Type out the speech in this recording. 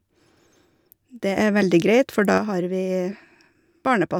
Det er veldig greit, for da har vi barnepass